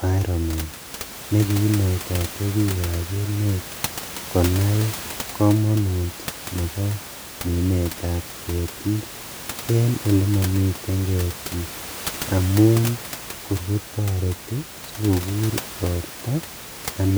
mineet ap ketik eng olimamii ketitk asikokur roptaa